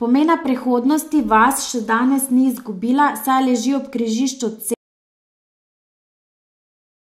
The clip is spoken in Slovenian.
Pomena prehodnosti vas še danes ni izgubila, saj leži ob križišču goriško,